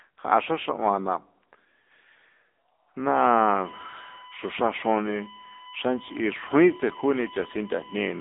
Ja xraxra'uan na na xra xraroni xranch'i xrui tsejuni cha sintha nena